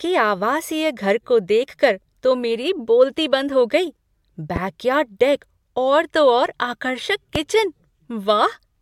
के आवासीय घर को देखकर तो मेरी बोलती बंद हो गई। बैकयार्ड डेक और तो और आकर्षक किचन, वाह!